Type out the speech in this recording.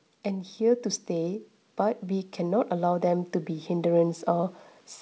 and here to stay but we cannot allow them to be hindrance or safety